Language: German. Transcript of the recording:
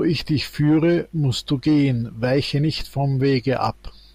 ich dich führe, mußt du gehen, weiche nicht vom Wege ab.